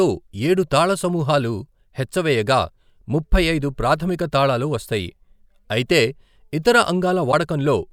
ఏడు తాళ సమూహాలు హెచ్చవేయగా, ముప్పై ఐదు ప్రాథమిక తాళాలు వస్తాయి, అయితే, ఇతర అంగాల వాడకంతో